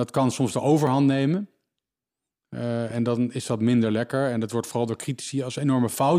dat kan soms de overhand nemen. en dan is dat minder lekker. En dat wordt vooral door critici als enorme fouten